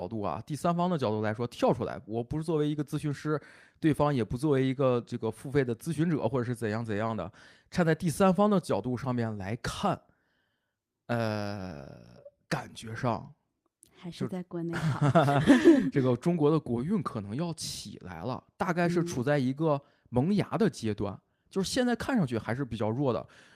度啊，第三方的角度来说跳出来，我不是作为一个咨询师，对方也不作为一个这个付费的咨询者或者是怎样怎样的，站在第三方的角度上面来看，呃，感觉上。还是在国内 好。这个中国的国运可能要起来了，大概是处在一个萌芽的阶段，就是现在看上去还是比较弱的。